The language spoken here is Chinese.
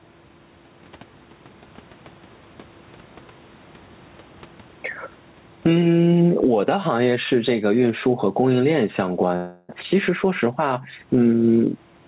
嗯，我的行业是这个运输和供应链相关其实说实话，嗯，